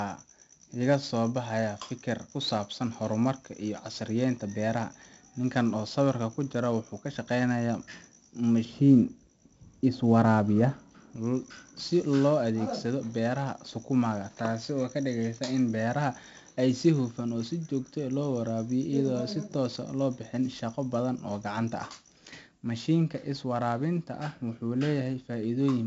waxaa hor mar kusabsan beeraleyda, wuxuu isticmaala mashin, taas oo kadigeysa in beeraha lawaraabiyo, mashinka wuxuu leyahay faido